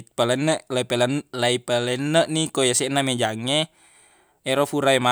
leipalenneq leipalenneq leipalenneq ni ko yaseq na mejangnge yero fura e